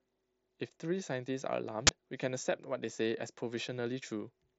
if three scientists are alarmed we can accept what they say as provisionally true